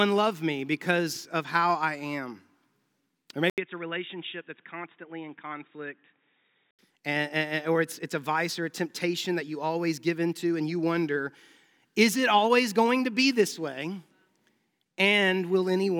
love me because of how I am? Or maybe it's a relationship that's constantly in conflict, and, and, or it's, it's a vice or a temptation that you always give into, and you wonder, is it always going to be this way? And will